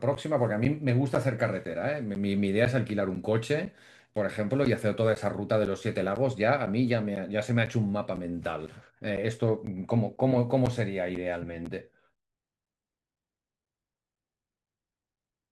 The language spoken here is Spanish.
próxima? Porque a mí me gusta hacer carretera, ¿eh? Mi, mi- mi idea es alquilar un coche, por ejemplo, y hacer toda esa ruta de los Siete Lagos. Ya, a mí ya, me, ha- ya se me ha hecho un mapa mental. Eh, esto, ¿cómo, cómo, cómo sería idealmente?